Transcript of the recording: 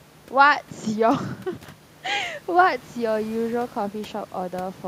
what's your what's your usual coffee shop order